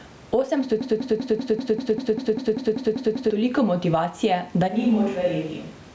Osem stotink toliko motivacije, da ni moč verjeti.